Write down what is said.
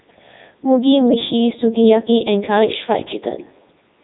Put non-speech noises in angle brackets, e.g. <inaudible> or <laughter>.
<noise> Mugi Meshi Sukiyaki and Karaage Fried Chicken